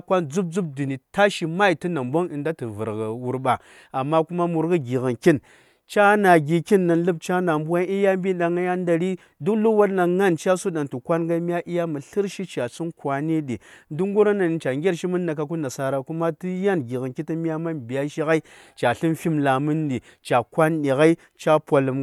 kwa:n mbutkn ta:shi ma:y tə nambong nda tə vhrgh wurɓa, kh murgh gi:ghn kitn ca: nah gi: kitn dan lhb ca: nah mbu:ai, ya mɓi di dan a ndàri dhi, kap lhb won dan nga:n ca: kwanghai, mha vhrtə tə stln kwa:nidi; kap ngirwon dan ca: ngertə da kapkh nasara kuma mh mhan vhrshighai ca: sltn fyim la: mhn di, ca: kwa:ndighai, ca: polhmghai,